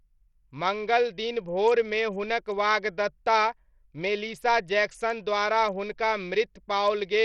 मङ्गल दिन भोरमे हुनक वाग्दत्ता, मेलिसा जैक्सन द्वारा हुनका मृत पाओल